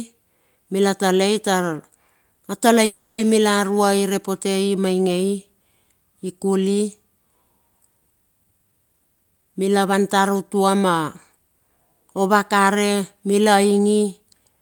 Mila talei tar a talai mila arua irepotei imaingei ikuli. Milawan tar utua ma ouakare mila ingi,